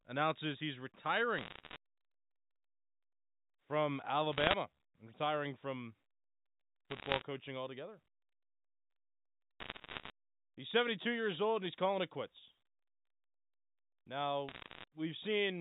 announces he's retiring from Alabama and retiring from football coaching altogether. He's 72 years old and he's calling it quits. Now, we've seen